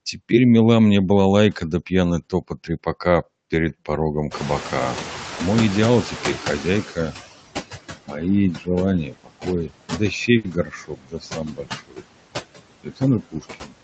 Теперь мила мне была лайка да пьяный топот трепака перед порогом кабака. Мой идеал теперь хозяйка, мои желания покоя, да щей горшок, да сам большой. Александр Пушкин. Отрывки